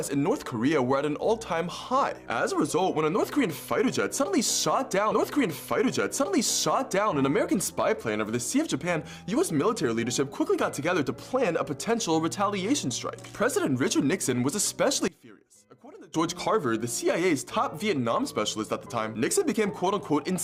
and North Korea were at an all-time high. As a result, when a North Korean fighter jet suddenly shot down an American spy plane over the Sea of Japan, US military leadership quickly got together to plan a potential retaliation strike. President Richard Nixon was especially furious. According to George Carver, the CIA's top Vietnam specialist at the time, Nixon became quote-unquote